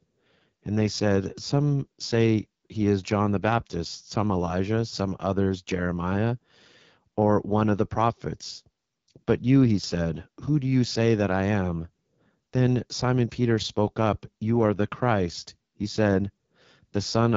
And they said, Some say he is John the Baptist, some Elijah, some others Jeremiah, or one of the prophets. But you, he said, Who do you say that I am? Then Simon Peter spoke up, You are the Christ. He said, The Son